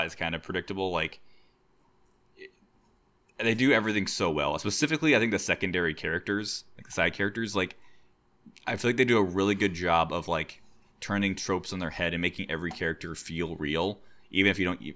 is kind of predictable like they do everything so well. Specifically, I think the secondary characters, like the side characters, like I feel like they do a really good job of like turning tropes on their head and making every character feel real, even if you don't